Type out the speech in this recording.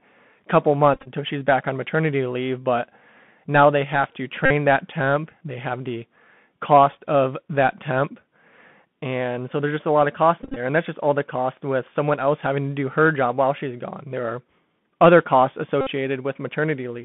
couple months until she's back on maternity leave. But now they have to train that temp, they have the cost of that temp. And so there's just a lot of cost there. And that's just all the cost with someone else having to do her job while she's gone. There are other costs associated with maternity leave